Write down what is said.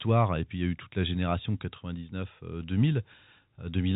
histoire, et puis il y a eu toute la génération 99-2000, 2001,